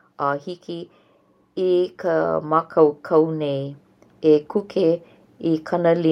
a hiki i ka mākaukau nei E kuke i kanalima